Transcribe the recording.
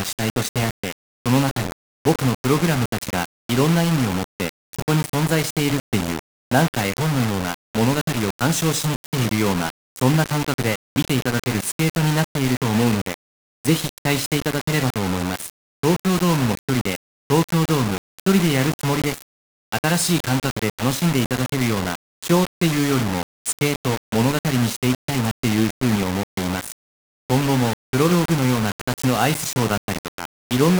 主体としてあって、その中に僕のプログラムたちがいろんな意味を持ってそこに存在しているっていうなんか絵本のような物語を鑑賞しに来ているような、そんな感覚で見ていただけるスケートになっていると思うので、ぜひ期待していただければと思います。東京ドームも一人で、東京ドーム一人でやるつもりです。新しい感覚で楽しんでいただけるような、ショーっていうよりも、スケート物語にしていきたいなっていうふうに思っています。今後もプロローグのような形のアイスショーだったりとか、いろん